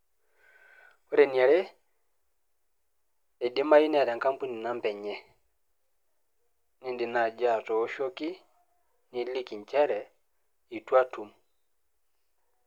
Ore eniare, idimayu neeta enkampuni inamba enye. Nidim naji atooshoki, niliki njere, itu atum.